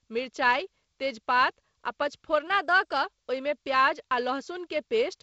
मिरचाइ, तेजपात आ पंचफोरना दऽ कऽ ओहिमे प्याज आ लहसुन के पेस्ट